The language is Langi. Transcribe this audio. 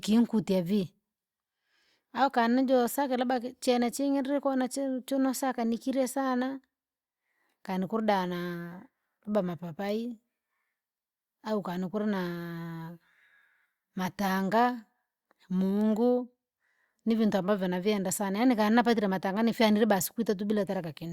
ukaikinkutya vii, au kanijosakia labda ki- chene chingi ndri konacheru chonasaka nikirye sana, kana ukurdana labda mapapai, au kana ukurna, matanga? Mungu, nivintu ambavyo navyenda sana yaani kanapatire matanga nifyanile basi kwitatu bila kara